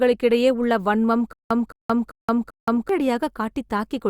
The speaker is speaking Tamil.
கட்சிகளுக்கிடையே உள்ள வன்மம், நேரடியாகக் காட்டி